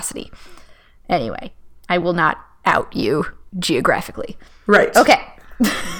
anyway i will not out you geographically right okay